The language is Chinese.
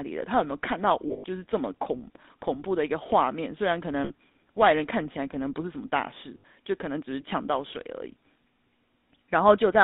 里了？他有没有看到我？就是这么恐恐怖的一个画面。虽然可能外人看起来可能不是什么大事，就可能只是呛到水而已。然后就在